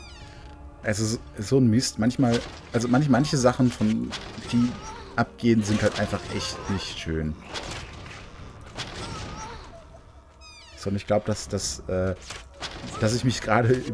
Also so ein Mist. Manchmal, also manch, manche Sachen, von die abgehen, sind halt einfach echt nicht schön. So, und ich glaube, dass, dass, äh, dass ich mich gerade über